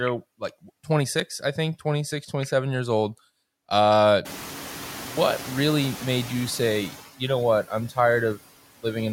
you're like 26, I think 26, 27 years old. Uh, what really made you say, you know what, I'm tired of living a